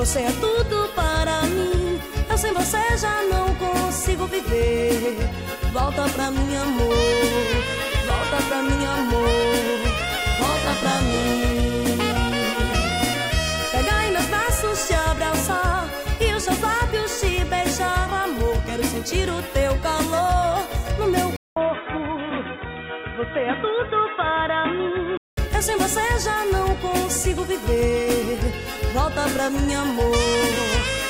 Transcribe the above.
Você é tudo sem você já não consigo viver Volta pra mim, amor Volta pra mim, amor Volta pra mim Pega em meus braços, te abraçar E os seus lábios te beijar, amor Quero sentir o teu calor no meu corpo Você é tudo para mim Eu sem você já não consigo viver Volta pra mim, amor